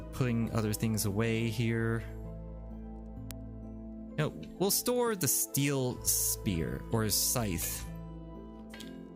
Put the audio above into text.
putting other things away here. No, we'll store the steel spear or scythe.